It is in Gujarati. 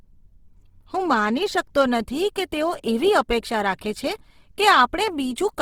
હું માની શકતો નથી કે તેઓ એવી અપેક્ષા રાખે છે કે આપણે બીજું